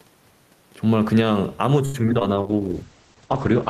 정말 그냥 아무 준비도 안 하고, 아, 그래요?